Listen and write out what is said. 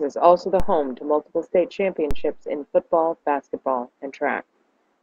is also the home to multiple state champions in football, basketball and track.